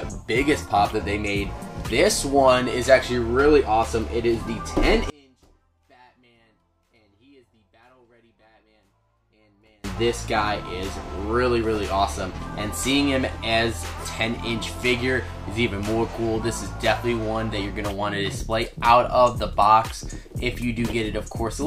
biggest pop that they made this one is actually really awesome. It is the 10 inch Batman, and he is the battle ready Batman and man, this guy is really, really awesome. And seeing him as 10-inch figure is even more cool. This is definitely one that you're gonna want to display out of the box if you do get it, of course, a